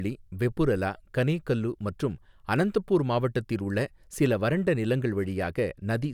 வெபுரலா, கனேகல்லு மற்றும் அனந்தபூர் மாவட்டத்தில் உள்ள சில வறண்ட நிலங்கள் வழியாக நதி